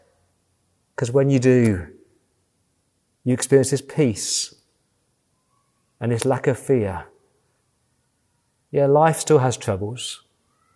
Because when you do, you experience this peace and this lack of fear. Yeah, life still has troubles,